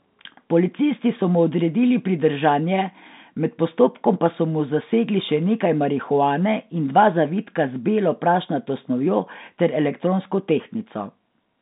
Policisti so mu odredili pridržanje, med postopkom pa so mu zasegli še nekaj marihuane in dva zavitka z belo prašnato snovjo ter elektronsko tehtnico.